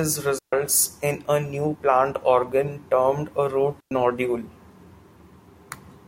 results in a new plant organ termed a root nodule.